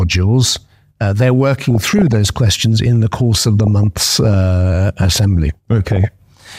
modules uh, they're working through those questions in the course of the month's uh, assembly. Okay.